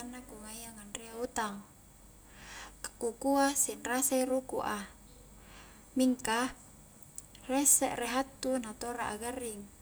sanna ku ngaia nganrea utang ka ku kua sinrasai ruku' a, mingka rie se're hattu na tora'a garring